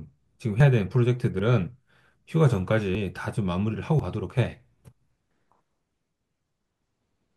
지금 해야 되는 프로젝트들은 휴가 전까지 다 좀 마무리를 하고 가도록 해.